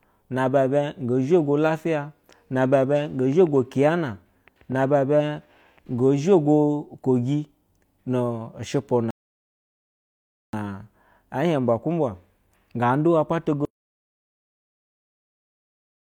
na aba go zhogo lafiya, na abazhe go zogo hiana na aba be go zhogo kogi, nu shupu ns hie mbo kumbu nga duwa pata gondu